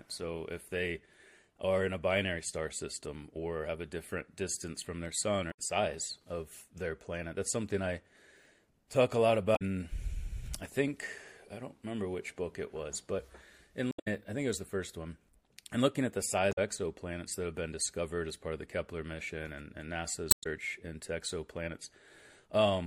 So if they are in a binary star system or have a different distance from their sun size of their planet. That's something I talk a lot about in, I think, I don't remember which book it was, but in at, I think it was the first one, and looking at the size exoplanets that have been discovered as part of the Kepler mission and, and NASA's research into exoplanets, um,